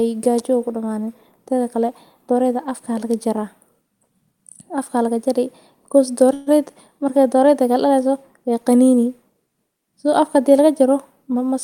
kataa biya tedha kale doreyda afka aya laga jara si doreyda kale ee u qaninin sas